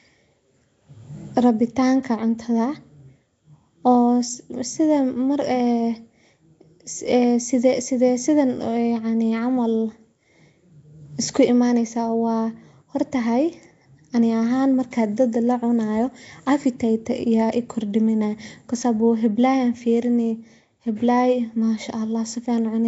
ah oo xoojiya wadajirka, isdhexgalka, iyo xiriirka ka dhexeeya xubnaha kooxaha. Marka kooxuhu si wadajir ah u cunteeyaan, waxay helaan fursad ay ku wada hadlaan, ku wadaagaan fikradaha, ugana baxaan culeyska shaqada ama waxbarashada. Waxa kale oo ay fursad u tahay in la dhiso kalsoonida kooxeed, la is fahmo, lana xoojiyo ruuxa is-kaashi. Dhaqankaas wuxuu ka caawin karaa kooxaha inay noqdaan kuwo mideysan